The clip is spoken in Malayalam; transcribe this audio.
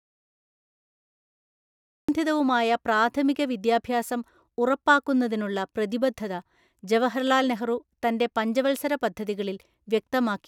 നിർബന്ധിതവുമായ പ്രാഥമിക വിദ്യാഭ്യാസം ഉറപ്പാക്കുന്നതിനുള്ള പ്രതിബദ്ധത ജവഹർലാൽ നെഹ്റു തന്‍റെ പഞ്ചവത്സര പദ്ധതികളിൽ വ്യക്തമാക്കിയിരുന്നു.